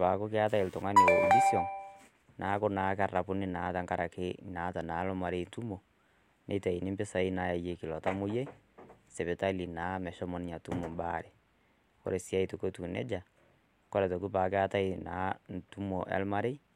pee etaa keatai oltung'ani oibisiong', neaku naa ketaa erapuni tenkaraki etaa eata ilo marei entumo, neitayuni impisai naayieki ilo tamwoiyiai, sipitali naa meshomo ninye alo atum naa embaare. Ore sii aitoki etiu neija, kore aitoki naa keatai naa entumo olmarei,